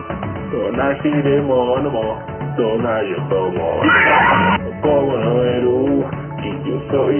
うどんな知るものもどんな予想も心のエルよそい